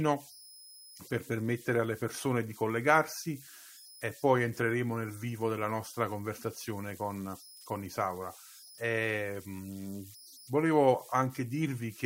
per permettere alle persone di collegarsi e poi entreremo nel vivo della nostra conversazione con, con Isaura. Eh, volevo anche dirvi